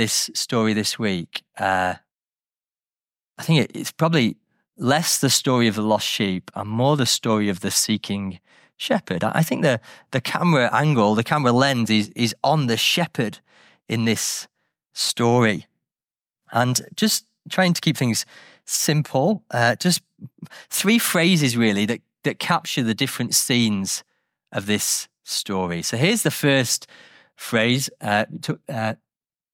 this story this week, uh, I think it, it's probably less the story of the lost sheep and more the story of the seeking shepherd. I think the the camera angle, the camera lens is is on the shepherd in this story. And just trying to keep things simple. Uh, just three phrases really that that capture the different scenes of this story. So here's the first phrase. Uh, to, uh,